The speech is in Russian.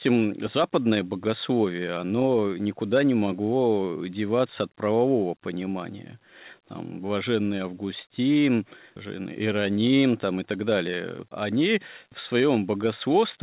Допустим, западное богословие, оно никуда не могло деваться от правового понятия понимания. Там, блаженный Августин, блаженный Ироним там, и так далее. Они в своем богословствовании,